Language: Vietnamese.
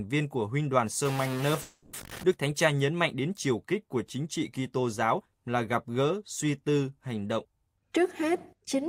viên của huynh đoàn Sơ Manh Nerf, Đức Thánh Cha nhấn mạnh đến chiều kích của chính trị Kitô giáo là gặp gỡ, suy tư, hành động. Trước hết, chính